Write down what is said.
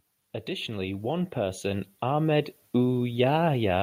Additionally, one person, Ahmed Ouyahia,